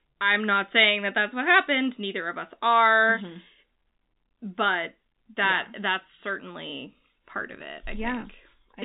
I'm not saying that that's what happened. Neither of us are. Mm-hmm. But that yeah. that's certainly part of it, I yeah. think. I